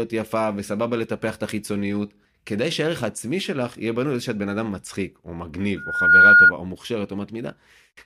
יפה וסבבה לטפח את החיצוניות כדאי שהערך העצמי שלך יהיה בנוי לזה שאת בן אדם מצחיק או מגניב או חברה טובה או מוכשרת או מתמידה.